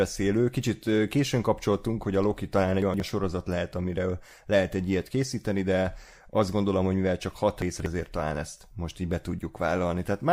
kibeszélő. Kicsit későn kapcsoltunk, hogy a Loki talán egy olyan sorozat lehet, amire lehet egy ilyet készíteni, de azt gondolom, hogy mivel csak hat rész, ezért talán ezt most így be tudjuk vállalni. Tehát